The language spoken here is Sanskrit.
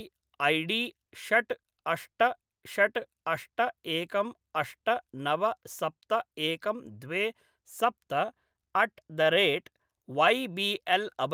ऐडी षट् अष्ट षट् अष्ट एकम् अष्ट नव सप्त एकं द्वे सप्त अट् द रेट् वैबिएल्